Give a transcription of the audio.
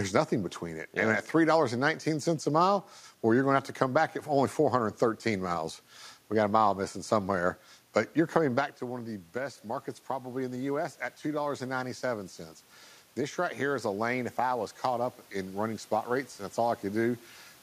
there's nothing between it. Yeah. And at three dollars and nineteen cents a mile, well, you're going to have to come back at only 413 miles. We got a mile missing somewhere, but you're coming back to one of the best markets probably in the U.S. at two dollars and ninety-seven cents. This right here is a lane. If I was caught up in running spot rates, that's all I could do.